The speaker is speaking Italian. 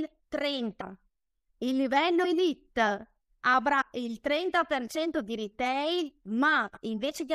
30%. Il livello elite avrà il 30% di retail, ma invece di